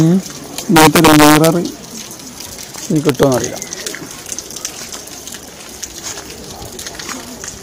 അങ്ങനത്തെ ഒരു മിറർ ഇനി കിട്ടുമോ